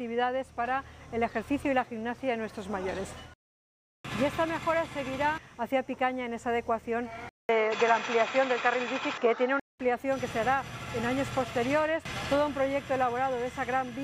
actividades para el ejercicio y la gimnasia de nuestros mayores. Y esta mejora seguirá hacia Picaña en esa adecuación de, de la ampliación del carril bici, que tiene una ampliación que se hará en años posteriores, todo un proyecto elaborado de esa gran